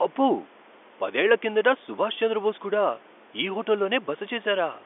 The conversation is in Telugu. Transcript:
అబ్బో! పదేళ్ల కిందట సుభాష్ చంద్రబోస్ కూడా ఈ హోటల్లోనే బస చేసారా?